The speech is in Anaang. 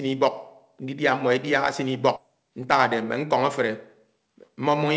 ibok. Ndidia ámọ ediá asiné ibọk, nták ade mme nkóng afele, mm̄ọng-mm̄ọng